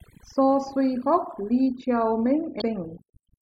Saw Swee Hock Lee Chiaw Meng Teng